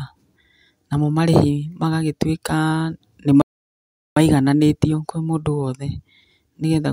Namo marĩhi magagĩtuĩka nĩ maigananĩtio kwĩ mũndũ wothe, nĩ getha